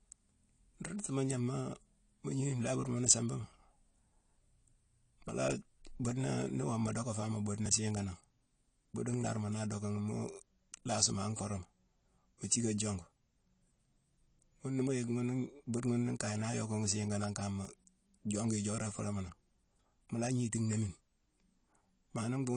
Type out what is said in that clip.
Nrundutuma gnammaa mu gnini, nlaa burmo ni simbama: mu la-buudena-ni woma docka faamo buudena singanangh, buude nnaarma naa docka ghi muu laasi mmaa nfooroma, mu thiické jongu. Ghune ni yick ghune buude ghune ni kaye ni docka ghi singanangh kama, jongu ijoorone iforoma nangh, mu la gniti nnhéémine. Ma ni mbhuughune